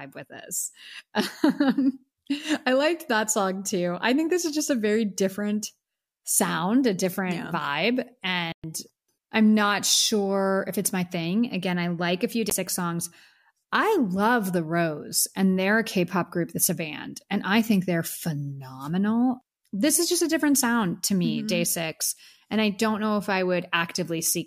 vibe with this. I liked that song too. I think this is just a very different sound, a different yeah. vibe. And I'm not sure if it's my thing. Again, I like a few DAY6 songs. I love The Rose, and they're a K pop group that's a band, and I think they're phenomenal. This is just a different sound to me, mm-hmm. DAY6. And I don't know if I would actively seek